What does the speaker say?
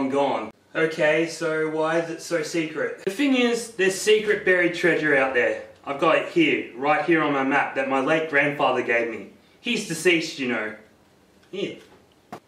I'm gone. Okay, so why is it so secret? The thing is, there's secret buried treasure out there. I've got it here, right here on my map that my late grandfather gave me. He's deceased, you know. Here.